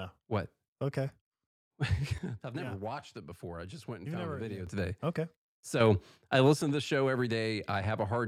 What? Okay. I've never yeah. watched it before. I just went and You've found the video you. today. Okay. So I listen to the show every day. I have a hard